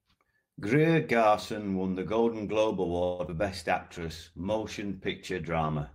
Greer Garson won the Golden Globe Award Best Actress - Motion Picture Drama.